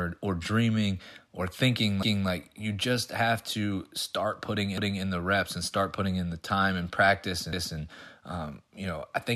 or or dreaming or thinking. Like you just have to start putting in the reps and start putting in the time and practice. And um, you know, I think